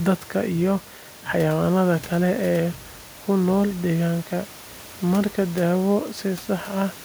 dadka iyo xayawaanka kale ee ku nool deegaanka. Marka daawo si sax ah